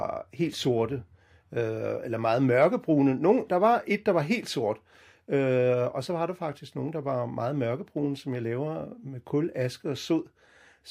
var helt sorte, øh, eller meget mørkebrune. Nogle, der var et, der var helt sort, Øh, og så var der faktisk nogle, der var meget mørkebrune, som jeg laver med kul, aske og sod,